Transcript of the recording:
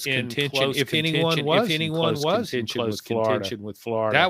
in close contention, if anyone was in close contention with Florida.